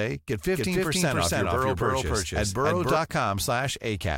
Day, get 15% off your Burrow purchase at burrow.com slash ACAST